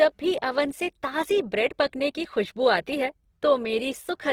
भी ओवन से ताजी ब्रेड पकने की खुश्बू आती है तो मेरी सुखद